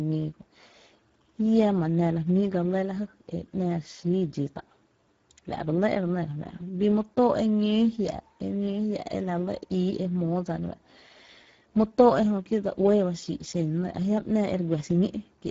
jy, jiama nera jmí’ ga lɇ la jy e ‘nⱥⱥ re xíi dxí tá’ la’ ba lɇ e re nɇ re fáá’ra jö, bii my tóó’ eñóo jia’, eñóo jia’ e la lɇ jia’ ii e jmóo dsa re fáá´’ra my tóó’ ejö ki dse uɇɇ ba xii’ i xen re nɇ a jiama ‘nⱥⱥ e re gua xiñó’ ki